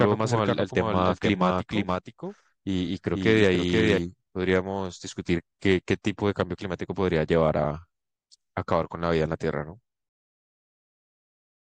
lo veo más cercano como al, al tema climático y, y creo que de ahí podríamos discutir qué, qué tipo de cambio climático podría llevar a, a acabar con la vida en la Tierra, ¿no?